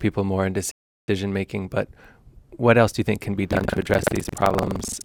people more in decision making, but what else do you think can be done to address these problems